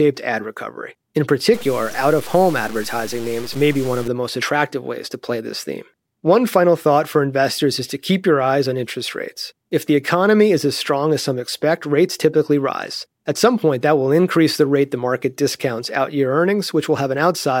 shaped ad recovery. In particular, out of home advertising names may be one of the most attractive ways to play this theme. One final thought for investors is to keep your eyes on interest rates. If the economy is as strong as some expect, rates typically rise. At some point, that will increase the rate the market discounts out year earnings, which will have an outsized